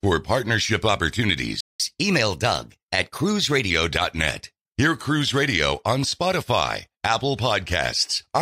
For partnership opportunities, email Doug at cruiseradio.net. Hear Cruise Radio on Spotify, Apple Podcasts,